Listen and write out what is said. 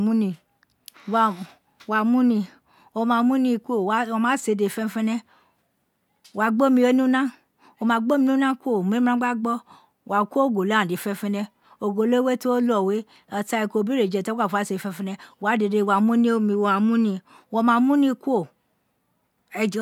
mu ni wo ma muni kuro. wo ma see dedẹ fenefẹne wa muni kuro, wa ma see dede fẹnẹfẹnẹ wa gbe omi we ni una, wo ma gbe omi ni una kuro, omi numa wino gba gbọ, wa ko ogolo ghan dede fẹnẹfẹnẹ ogolo we ti wo lo we, ataiko biri ighereje ta gba fe se dede fẹnẹfẹnẹ urun aghan dede wa mj ni omi wa mu ni, wo ma munni kuro